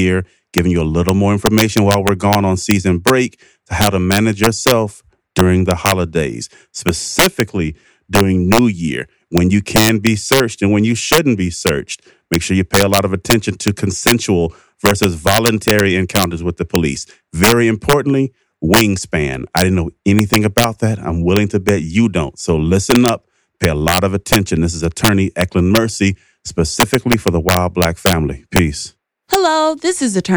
here giving you a little more information while we're gone on season break to how to manage yourself during the holidays, specifically during New Year, when you can be searched and when you shouldn't be searched. Make sure you pay a lot of attention to consensual versus voluntary encounters with the police. Very importantly, wingspan. I didn't know anything about that. I'm willing to bet you don't. So listen up, pay a lot of attention. This is attorney Eklund Mercy, specifically for the While Black family. Peace. Hello, this is attorney